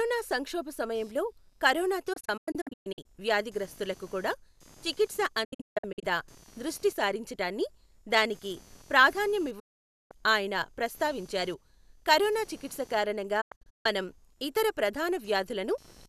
Corona సంక్షోభ సమయంలో కరోనాతో సంబంధం లేని వ్యాధిగ్రస్తులకు కూడా చికిత్స అందించటం మీద దృష్టి సారించటాన్ని, దానికి ప్రాధాన్యమివ్వటాన్ని ఆయన ప్రస్తావించారు. కరోనా చికిత్స కారణంగా మనం ఇతర ప్రధాన వ్యాధులను